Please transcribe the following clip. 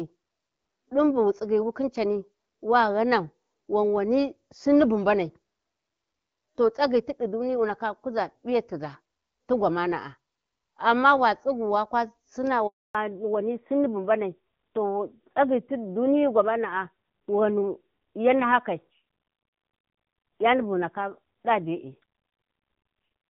e, Ɗin bu wutsighiwu khin Cani, wa ghanau wan wani sinni bu mbanai. To tsaghi ti ɗi duniyi wu ndaka Kurza p'iyati ʒa, Tu gwamana-a. Amma wa tsigu wan wa kwa sinna wani Sinni bu mbanai, to wantsagi ti ɗi duniyi gwamana'a, wu ghanu yan nahakai, yani bu ghi ndaka ɗa be'e.